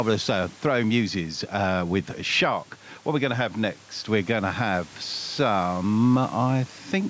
marvellous uh, Throwing Muses uh, with Shark. What we're we going to have next? We're going to have some, I think,